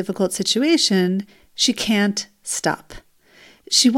difficult situation, she can't stop. She